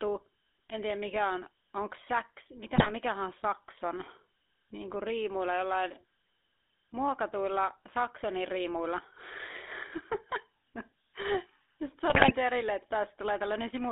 En tiedä mikä on, onko saks, mitähän, mikähän on sakson, niin kuin riimuilla jollain muokatuilla saksonin riimuilla just sanoin Terille, että tässä tulee tällainen